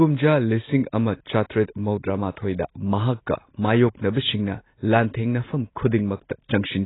ꯀꯨꯝꯖꯥ ꯂꯤꯁꯤꯡ ꯑꯃ ꯆꯥꯇ꯭ꯔꯦꯠ ꯃꯧꯗ꯭ꯔꯥ ꯃꯥꯊꯣꯏꯗ ꯃꯍꯥꯛꯀ ꯃꯥꯌꯣꯛꯅꯕꯁꯤꯡꯅ ꯂꯥꯟꯊꯦꯡꯅꯐꯝ ꯈꯨꯗꯤꯡꯃꯛꯇ ꯆꯪꯁꯤꯟꯈꯤ꯫